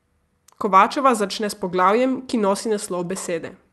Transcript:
Kovačeva začne s poglavjem, ki nosi naslov Besede.